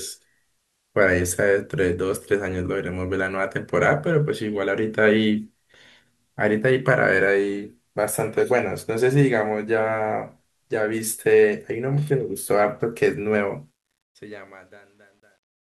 por ahí está dentro de dos, tres años logremos ver la nueva temporada, pero pues igual ahorita hay, ahorita hay para ver ahí bastante buenas. No sé si digamos ya, ya viste, hay uno que me gustó harto que es nuevo, se llama Dan Dan Dan, no